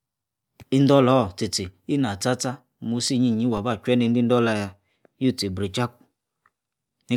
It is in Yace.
indor lor tchi-tchi, iña tcha- tcha, musinyiyi waba. choue ni dollar-yah, you-tchi brijaku